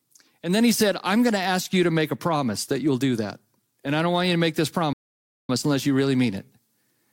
And then he said, I'm going to ask you to make a promise that you'll do that. And I don't want you to make this promise unless you really mean it